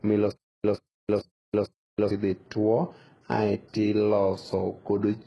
miloso tidhituo ae tiloso kogo